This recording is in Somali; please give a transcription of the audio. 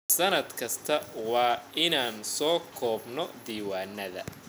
Sannad kasta waa inaan soo koobno ??diiwaannada.